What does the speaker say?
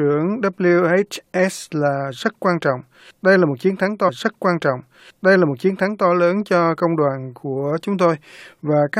trưởng WHS là rất quan trọng. Đây là một chiến thắng to lớn cho công đoàn của chúng tôi và các